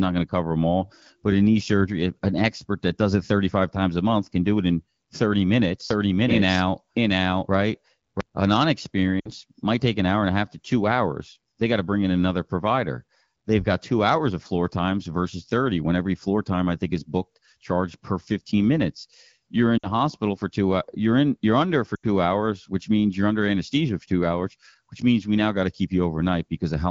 Not going to cover them all, but in knee surgery, an expert that does it 35 times a month can do it in – 30 minutes in out, right? A non experience might take an hour and a half to two hours. They got to bring in another provider. They've got two hours of floor times versus 30 when every floor time I think is booked charged per 15 minutes. You're in hospital for two. Uh, you're in. You're under for two hours, which means you're under anesthesia for two hours, which means we now got to keep you overnight because of how